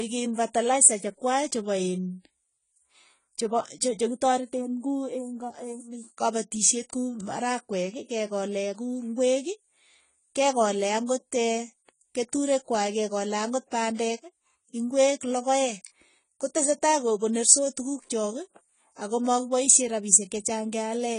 koeek iin fatalaisa chekwai che pa iin chepa che- chekitareteen kuu iin ko iin kapatishet ku marakweek, kekole kuu ingwek, kekole ang'ot keturek kwaik kekole ang'ot pandek, ingwek, lokoeek, kotesetai ko- koneersoot tukuk chook akomakipaishe rapishek che chaang ke- ale-